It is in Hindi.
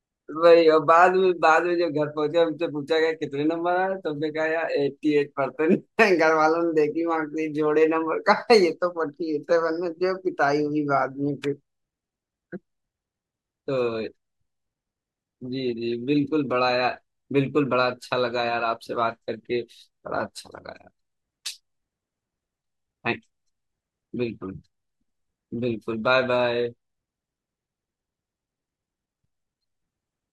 वही और बाद में बाद में जब घर पहुंचे हमसे पूछा गया कितने नंबर आए तो हमने कहा यार एट्टी एट परसेंट घर वालों ने देखी मार्क्सिट जोड़े नंबर कहा ये तो फोर्टी एट है जो पिटाई हुई बाद में फिर तो जी जी बिल्कुल बड़ा यार बिल्कुल बड़ा अच्छा लगा यार आपसे बात करके बड़ा अच्छा लगा यार थैंक बिल्कुल बिल्कुल बाय बाय